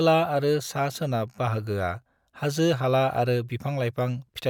खोला आरो सा-सोनाब बाहागोआ हाजो-हाला आरो बिफां-लाइफां,